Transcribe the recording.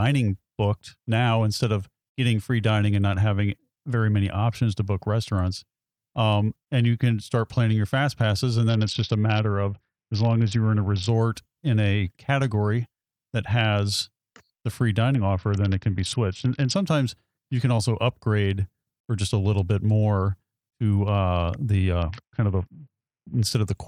dining booked now instead of getting free dining and not having very many options to book restaurants. Um, and you can start planning your fast passes, and then it's just a matter of as long as you're in a resort in a category that has the free dining offer, then it can be switched. And, and sometimes you can also upgrade for just a little bit more to uh, the uh, kind of the instead of the